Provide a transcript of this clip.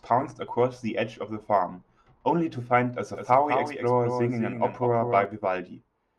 pounced across the edge of the farm, only to find a safari explorer singing an opera by Vivaldi.